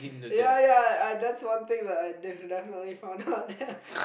ya ya I that's one thing I definitely found out ya